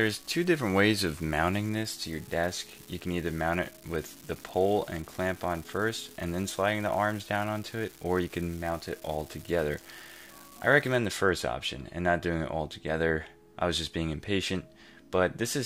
there's two different ways of mounting this to your desk. You can either mount it with the pole and clamp on first and then sliding the arms down onto it or you can mount it all together. I recommend the first option and not doing it all together. I was just being impatient but this is